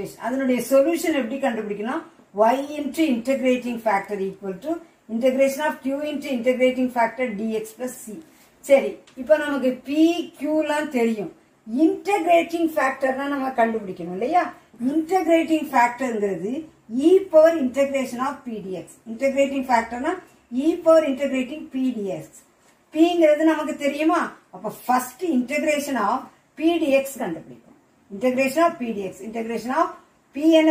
equation. அதனுடைய solution எப்படி கண்டுபிடிக்கணும் y into integrating factor equal to integration of q into integrating factor dx plus c. சரி இப்போ நமக்கு பி கியூலாம் தெரியும் இன்டகிரேட்டிங் ஃபேக்டர்னா நம்ம கண்டுபிடிக்கணும் இல்லையா இன்டகிரேட்டிங் ஃபேக்டருங்கிறது e power integration of pdx integrating ஃபேக்டர்னா இ பவர் இன்டகிரேட்டிங் பிடிஎக்ஸ் பிங்கிறது நமக்கு தெரியுமா அப்போ ஃபர்ஸ்ட் இன்டகிரேஷன் ஆஃப் பிடிஎக்ஸ் கண்டுபிடிக்கும் integration of pdx integration of B